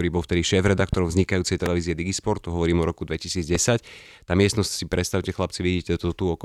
bol vtedy šéf-redaktorom vznikajúcej televízie Digisport, to hovorím o roku 2010. Tá miestnosť si predstavte, chlapci, vidíte to tu okolo